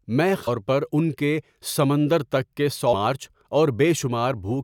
میں طور پر ان کے سمندر تک کے سالٹ مارچ اور بے شمار بھوک